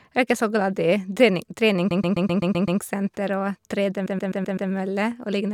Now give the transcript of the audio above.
Er ikke så glad i trening treningssenter og tredemølle og